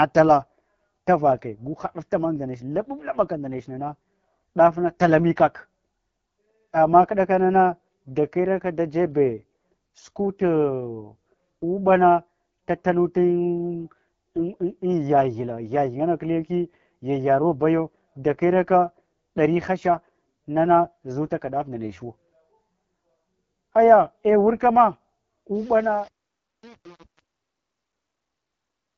danatala tavake guhaɗaftamak nda neche, luɓuflaɓaka nda nech nana, ɗafna-talami kak. Ama kɗakanana dakyavraka da jebe sukuku uɓana tatanutam gyagela, gyagya ngakulenki gyagya dakyaraka ɗari hasha nana zutaka ɗaf ndechuwo. Aya a wurkana uɓa na tayiban yibem dingagha, ko ndagu yayibaka